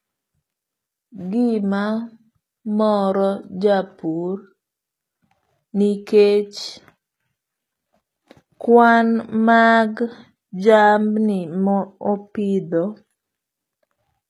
gima moro japur nikech kwan mag jamni ma opidho